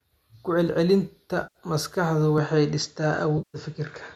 Ku celcelinta maskaxdu waxay dhistaa awoodda fikirka.